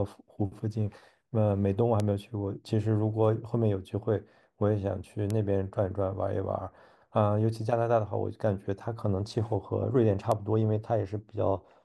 附湖附近，嗯，美东我还没有去过。其实如果后面有机会，我也想去那边转一转，玩一玩。嗯，尤其加拿大的话，我就感觉它可能气候和瑞典差不多，因为它也是比较，